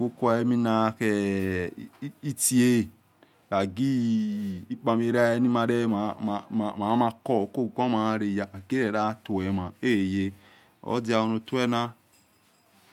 kokua eminahe iche lagi ikpamere nimale mamako okogwa malaya mage rela tuel ma heye odia ono tuel na